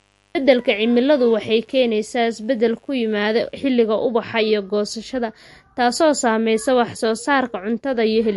Isbeddelka cimiladu waxay keenaysaa isbeddel ku yimaada xilliga ubaxa iyo goosashada, taasoo saamaysa wax soo saarka cuntada iyo